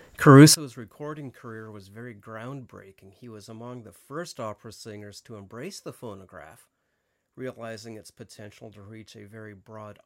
Caruso's recording career was very groundbreaking. He was among the first opera singers to embrace the phonograph, realizing its potential to reach a very broad